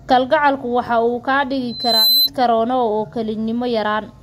Kalgacalku waxa uu kaa dhigi karaa mid ka roonow oo kelinimo yaraan.